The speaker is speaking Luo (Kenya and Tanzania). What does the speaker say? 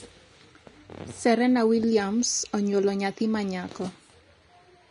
Serena Williams onyuolo nyathi ma nyako